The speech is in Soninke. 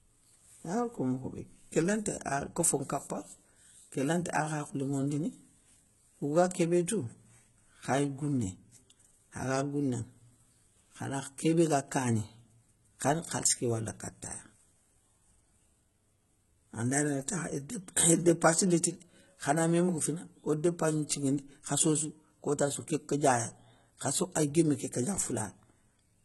Angara ko mokho bé ké lanta a koffo nkapa, ké lanti akhakhou linŋondini, oga kébé tou, khay gouné, khaga gounéŋa, khana kébé ga kani, khane khalssi ké wala kataya, andagnaŋa ta itép ir dépassi liti dé, khana mé mougou fina, ode dépassi nthiguindi khassossou kotassou, ké kadia ani, khasso ay guémé ké kadia foulané.